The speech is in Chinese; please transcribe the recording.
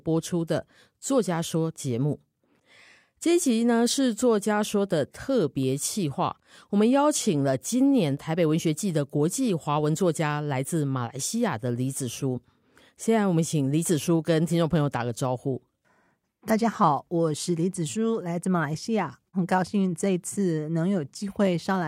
播出的《作家说》节目。这一集呢是《作家说》的特别企划，我们邀请了今年台北文学季的国际华文作家，来自马来西亚的李子书。现在我们请李子书跟听众朋友打个招呼。大家好，我是李子书，来自马来西亚。很高兴这一次能有机会上